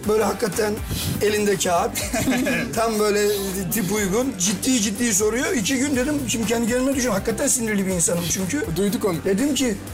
böyle hakikaten elinde kağıt. tam böyle tip uygun. Ciddi ciddi soruyor. iki gün dedim şimdi kendi kendime düşün Hakikaten sinirli bir insanım çünkü. Duyduk onu. Dedim ki